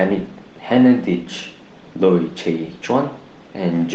Hennedige Loy Chye Chuan and